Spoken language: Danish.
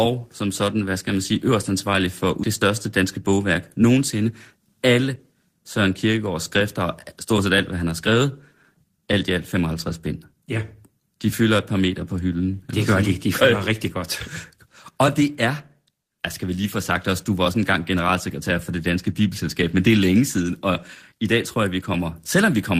og som sådan, hvad skal man sige, øverst ansvarlig for det største danske bogværk nogensinde. Alle Søren Kirkegaards skrifter, og stort set alt, hvad han har skrevet, alt i alt 55 bind. Ja de fylder et par meter på hylden. Det gør sådan. de, de fylder øh. rigtig godt. Og det er, jeg skal vi lige få sagt også, du var også engang generalsekretær for det danske bibelselskab, men det er længe siden, og i dag tror jeg, vi kommer, selvom vi kommer